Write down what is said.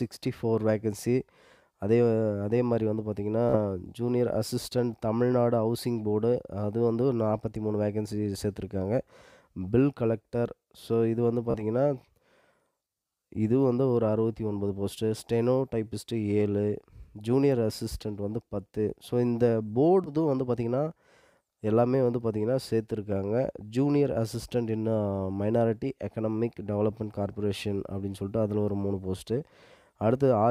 sixty four vacancy அதே அதே மாதிரி வந்து பார்த்திங்கன்னா junior assistant Tamil Nadu housing board அது வந்து ஒரு நாற்பத்தி மூணு வேகன்சி சேர்த்துருக்காங்க பில் கலெக்டர் ஸோ இது வந்து பார்த்திங்கன்னா இது வந்து ஒரு அறுபத்தி ஒன்பது போஸ்ட்டு ஸ்டெனோ டைப்பிஸ்ட்டு ஏழு ஜூனியர் அசிஸ்டண்ட் வந்து பத்து ஸோ இந்த போர்டு இதுவும் வந்து பார்த்திங்கன்னா எல்லாமே வந்து பார்த்திங்கன்னா சேர்த்துருக்காங்க ஜூனியர் அசிஸ்டண்ட் இன்னும் மைனாரிட்டி எக்கனாமிக் டெவலப்மெண்ட் கார்பரேஷன் அப்படின்னு சொல்லிட்டு அதில் ஒரு மூணு போஸ்ட்டு அடுத்து